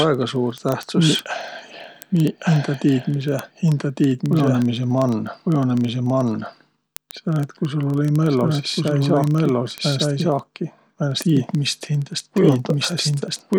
väega suur tähtsüs miiq hindätiidmise kujonõmisõ man, selle et ku sul olõ-õi mällo, sis sa ei saaki määnestki tiidmist hindäst kujondaq häste.